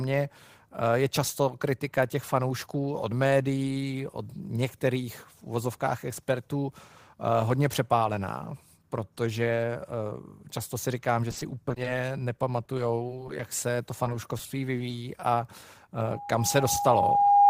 mě eh, je často kritika těch fanoušků od médií, od některých v uvozovkách expertů eh, hodně přepálená, protože často si říkám, že si úplně nepamatujou, jak se to fanouškovství vyvíjí a kam se dostalo.